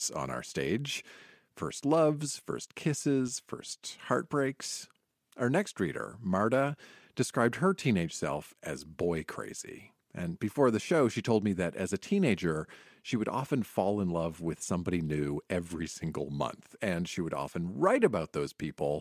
on our stage first loves, first kisses, first heartbreaks. Our next reader, Marta, described her teenage self as boy crazy. And before the show, she told me that as a teenager, she would often fall in love with somebody new every single month, and she would often write about those people